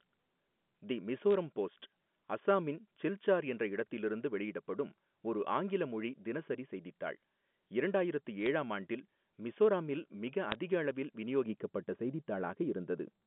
தி Mizoram Post, அஸ்ஸாமின் சில்சார் என்ற இடத்தில் இருந்து வெளியிடப்படும் ஒரு ஆங்கில மொழி தினசரி செய்தித்தாள், இரண்டாயிரத்து ஏழாம் ஆண்டில் மிஸோராம்மில் மிக அதிக அளவில் விநியோகிக்கப்பட்ட செய்தித்தாளாக இருந்தது.